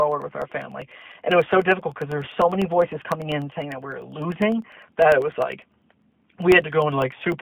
forward with our family." And it was so difficult because there's so many voices coming in saying that we we're losing that it was like we had to go into like super